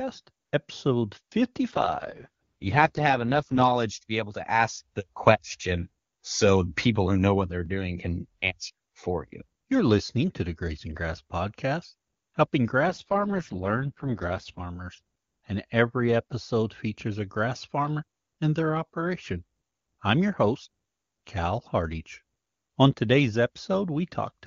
episode 55. You have to have enough knowledge to be able to ask the question so people who know what they're doing can answer for you. You're listening to the Grazing Grass Podcast, helping grass farmers learn from grass farmers. And every episode features a grass farmer and their operation. I'm your host, Cal Hardage. On today's episode, we talk